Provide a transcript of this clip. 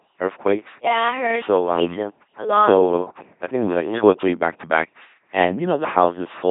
earthquakes. Yeah, I heard. So um, me too. A lot. So uh, I think it was like mm-hmm. two or three back to back, and you know the houses